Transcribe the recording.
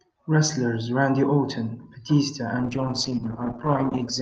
Wrestlers Randy Orton, Batista, and John Cena are prime